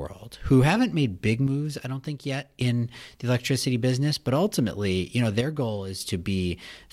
world, who haven't made big moves, I don't think, yet in the electricity business. But ultimately, you know, their goal is to be